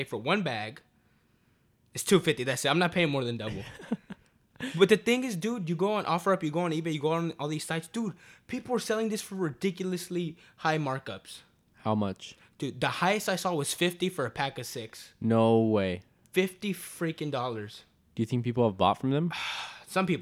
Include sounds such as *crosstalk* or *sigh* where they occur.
for one bag is two fifty. That's it. I'm not paying more than double. *laughs* But the thing is, dude, you go on OfferUp, you go on eBay, you go on all these sites, dude. People are selling this for ridiculously high markups. How much? Dude, the highest I saw was fifty for a pack of six. No way. Fifty freaking dollars. Do you think people have bought from them? *sighs* Some people